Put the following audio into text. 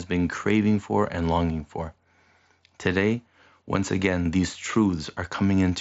been craving for and longing for. Today, once again, these truths are coming into